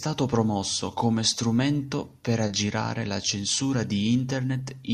stato promosso come strumento per aggirare la Censura di Internet